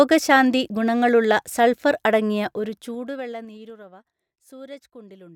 രോഗശാന്തി ഗുണങ്ങളുള്ള സൾഫർ അടങ്ങിയ ഒരു ചൂടുവെള്ള നീരുറവ സൂരജ്കുണ്ഡിലുണ്ട്.